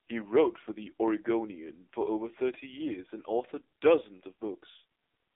He wrote for "The Oregonian" for over thirty years, and authored dozens of books.